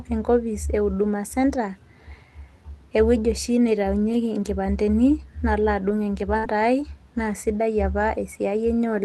enkopis e huduma centre, ewueji oshi neitayunyeki ikipandeni nalo adung' ekipande ai. Na sidai apa esiai enye